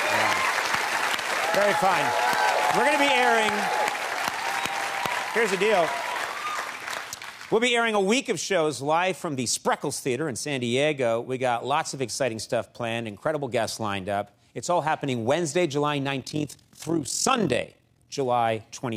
fine. We're going to be airing. Here's the deal. We'll be airing a week of shows live from the Spreckels Theater in San Diego. We got lots of exciting stuff planned, incredible guests lined up. It's all happening Wednesday, July 19th through Sunday, July